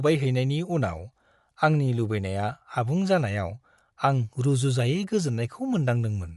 दावबायहैनायनि उनाव आंनि लुबैनाया आबुं जानायाव आं रुजुजायै गोजोननायखौ मोनदांदोंमोन।